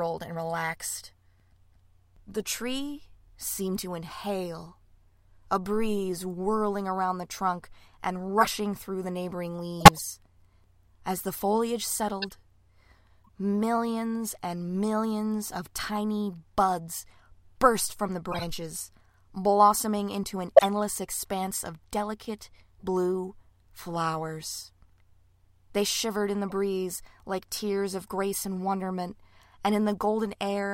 and relaxed. The tree seemed to inhale, a breeze whirling around the trunk and rushing through the neighboring leaves. As the foliage settled, millions and millions of tiny buds burst from the branches, blossoming into an endless expanse of delicate blue flowers. They shivered in the breeze like tears of grace and wonderment, and in the golden air